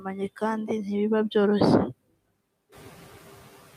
kandi ntibiba byoroshye